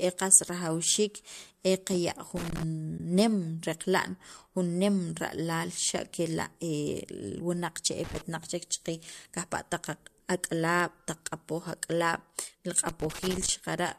e qas rajawxiik e qaya' jun nem reqla'n jun nem ra'laal xa' kela' li wunaq che epetnaq chek chaqiij kajpa' taq ak'alaab', taq q'apoj ak'alaab' li q'apojiil